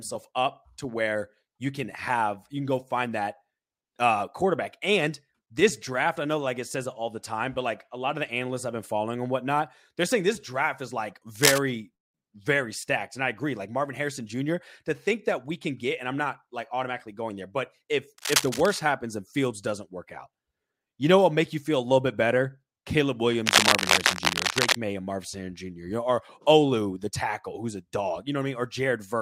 himself up to where you can have you can go find that uh quarterback. And this draft, I know like it says it all the time, but like a lot of the analysts I've been following and whatnot, they're saying this draft is like very very stacked. And I agree, like Marvin Harrison Jr. To think that we can get, and I'm not like automatically going there, but if if the worst happens and Fields doesn't work out, you know what'll make you feel a little bit better? Caleb Williams and Marvin Harrison Jr., or Drake Maye and Marvin Harrison Jr., you know, or Olu, the tackle, who's a dog, you know what I mean, or Jared